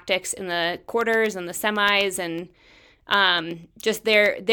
tactics in the quarters and the semis and um, just their